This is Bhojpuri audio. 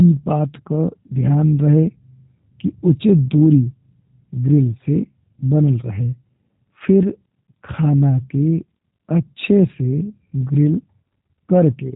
ई बात का ध्यान रहे कि उचित दूरी ग्रिल से बनल रहे, फिर खाना के अच्छे से ग्रिल करके